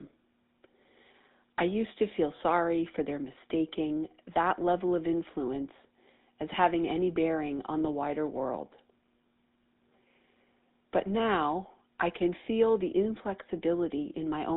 I used to feel sorry for their mistaking that level of influence as having any bearing on the wider world. But now I can feel the inflexibility in my